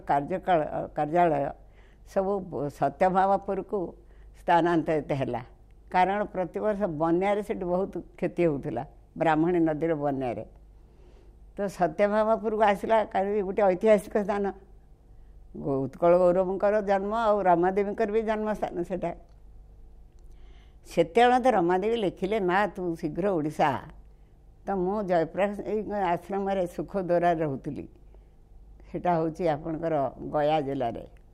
कार्य कार्यालय सगळ सत्यभामपूर कुठून स्थानांतरितला कारण प्रतिबं बहुत क्षती होऊ ला ब्राह्मण नदीर बनारे तो सत्यभाबापूर आसला कारण गोटे ऐतिहासिक स्थान उत्कळ गौरवं जन्म आऊ रमाव जन्मस्थान रमादेवी लेखिले ना तू शीघ्र ओडीशा तर मू जयप्रास आश्रम सुख दोर रुली सोची आपणकरया जिल्ह्यात